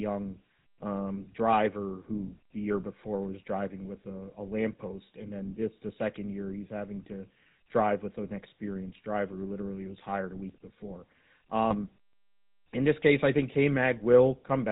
young um, driver who the year before was driving with a, a lamppost. And then this, the second year, he's having to drive with an experienced driver who literally was hired a week before. Um, in this case, I think K Mag will come